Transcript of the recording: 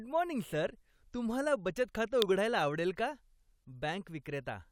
Morning sir! तुम्हाला बचत खातं उघडायला आवडेल का? बँक विक्रेता